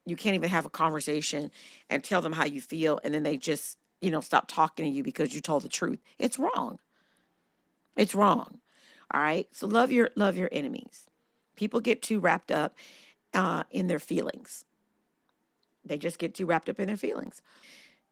you can't even have a conversation and tell them how you feel and then they just, you know, stop talking to you because you told the truth. It's wrong. It's wrong. All right? So love your love your enemies. People get too wrapped up uh, in their feelings. They just get too wrapped up in their feelings.